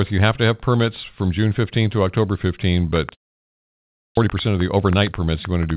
You have to have permits from June fifteenth to October fifteenth, but 40% of the overnight permits you want to do